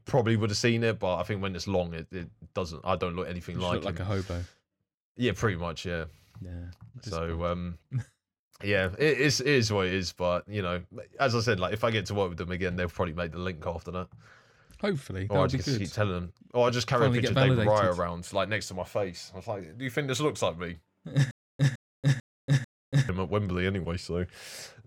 probably would have seen it, but I think when it's long, it, it doesn't. I don't look anything you like look like a hobo. Yeah, pretty much. Yeah. Yeah. So um, yeah, it is it is what it is. But you know, as I said, like if I get to work with them again, they'll probably make the link after that. Hopefully, or I just good. keep telling them. Or I just carry Finally a picture of David Raya around, like next to my face. I was like, "Do you think this looks like me?" him at Wembley anyway. So,